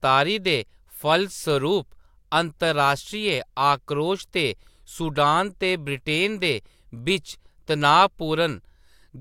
गिरफ्तारी दे फलसरूप अंतर्राश्ट्रीय आक्रोश ते सूडान ते ब्रिटेन दे बिच्च तनाऽ पूर्ण